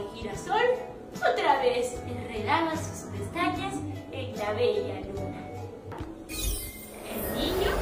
girasol, otra vez enredaba sus pestañas en la bella luna. El niño